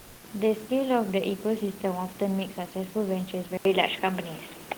the scale of the ecosystem often makes successful ventures very large companies